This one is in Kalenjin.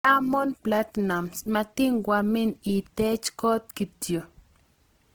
Diamond Platnumz:matikwamin itech kot kityo